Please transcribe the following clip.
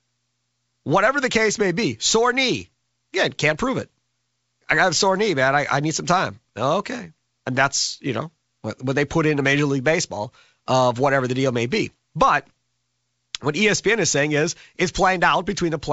Whatever the case may be, sore knee. Again, can't prove it. I got a sore knee, man. I, I need some time. Okay. And that's, you know, what, what they put into Major League Baseball of whatever the deal may be. But what ESPN is saying is it's planned out between the